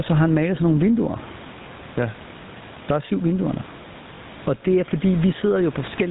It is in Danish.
så har han malet sådan nogle vinduer. Ja. Der er syv vinduer der. Og det er fordi, vi sidder jo på forskellige